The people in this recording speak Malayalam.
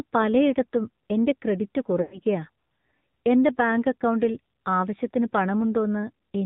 പലയിടത്തും എന്‍റെ ക്രെഡിറ്റ് കുറയുകയാ. എന്‍റെ ബാങ്ക് അക്കൗണ്ടിൽ ആവശ്യത്തിന് പണമുണ്ടോന്ന്